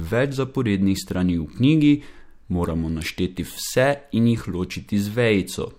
več zaporednih strani v knjigi, moramo našteti vse in jih ločiti z vejico.